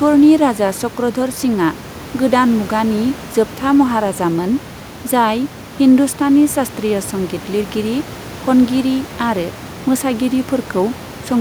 रायगढ़नि राजा चक्रधर सिंआ गोदान मुगानि जोबथा महाराजामोन जाय हिन्दुस्तानी शास्त्रीय संगीत लिरगिरि, खनगिरि आरो मोसागिरिफोरखौ